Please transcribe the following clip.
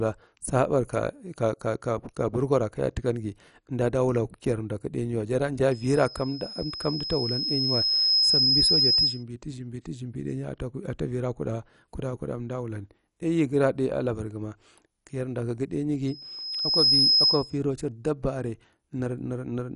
wula saɓar ka, ka, ka burgoro ka takangi, amdada wula kiyar mdaku dainyiwa jada njai avira kanda, kamda ta wulan ɗuinyawa. Sambiso jata tshimbi, taishinmbi, tabshibi ɗaiwya a a ivira kuɗa, kuɗa amda wulan. Dai yigara ɗai alabar sama kiyar mdukusi ɗainyigi ukwa vir, akwavira rocin dabba are nar, nar, narr